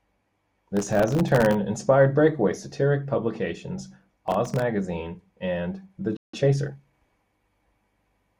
This has in turn inspired breakaway satiric publications "Oz Magazine" and "the Chaser".